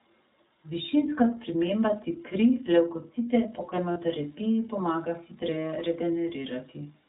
Višinska sprememba ti kri, levkocite po kemoterapiji pomaga hitreje regenerirati.